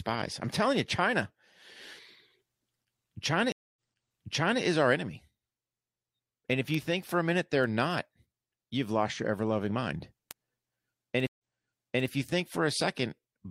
spies. I'm telling you, China. China is our enemy. And if you think for a minute they're not, you've lost your ever loving mind. And if you think for a second